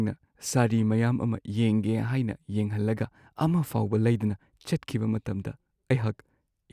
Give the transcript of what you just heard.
ꯁꯥꯔꯤ ꯃꯌꯥꯝ ꯑꯃ ꯌꯦꯡꯒꯦ ꯍꯥꯏꯅ ꯌꯦꯡꯍꯜꯂꯒ ꯑꯃ ꯐꯥꯎꯕ ꯂꯩꯗꯅ ꯆꯠꯈꯤꯕ ꯃꯇꯝꯗ ꯑꯩꯍꯥꯛ